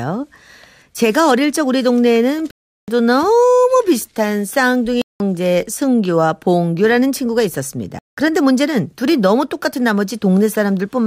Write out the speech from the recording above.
제가 어릴 적 우리 동네에는 비슷해도 너무 비슷한 쌍둥이 형제 승규와 봉규라는 친구가 있었습니다. 그런데 문제는 둘이 너무 똑같은 나머지 동네 사람들뿐만